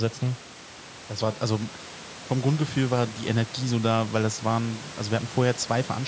Das war, also vom Grundgefühl war die Energie so da, weil das waren, also wir hatten vorher zwei